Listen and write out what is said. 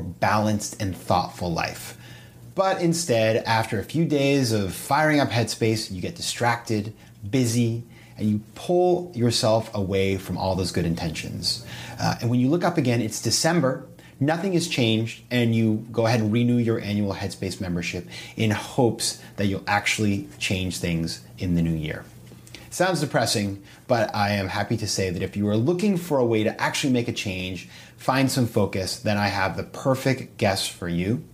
balanced and thoughtful life. But instead, after a few days of firing up Headspace, you get distracted, busy, and you pull yourself away from all those good intentions. Uh, and when you look up again, it's December nothing has changed, and you go ahead and renew your annual Headspace membership in hopes that you'll actually change things in the new year. Sounds depressing, but I am happy to say that if you are looking for a way to actually make a change, find some focus, then I have the perfect guest for you.